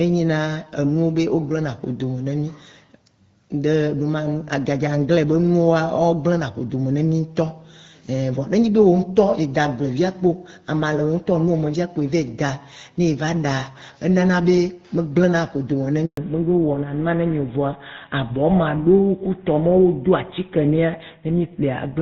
enyina enuwo ne gblena ƒodo me ne mì. Adzadza anglai be numawoa, wo gblena ƒodo me ne mì ŋtɔ. Vɔ ne nyi be wo ŋtɔ ede agble via kpo, ama le wò ŋtɔ enuwò me via kpo ye va yi da, ne eva ɖa, enana be, megblena ƒodome ne o. Me wɔna numa ne mì o vɔa, abɔ maɖo ku tɔ mɔwo wodo atike nɛ, ne mì ƒlia, egblena